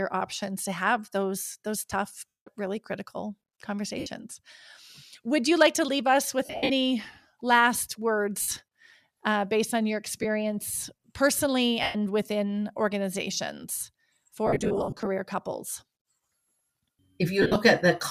options to have those those tough really critical conversations. Would you like to leave us with any last words uh, based on your experience personally and within organizations for dual career couples? If you look at the